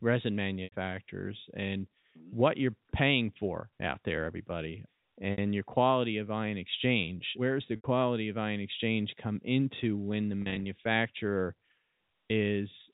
resin manufacturers and mm-hmm. what you're paying for out there, everybody, and your quality of ion exchange. Where does the quality of ion exchange come into when the manufacturer is